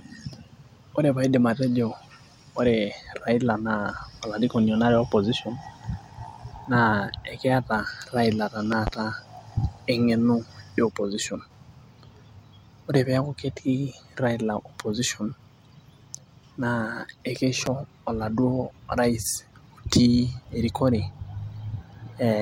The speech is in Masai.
Ore pee aidim atejo ore Raila naa olarikoni onare opposition naa akeeta Raila tenakata engeno e opposition .ore peeku ketii Raila opposition naa ekeisho oladuok rais otii erikore,